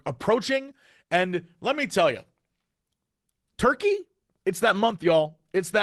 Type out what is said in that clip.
approaching. And let me tell you, turkey, it's that month, y'all. It's that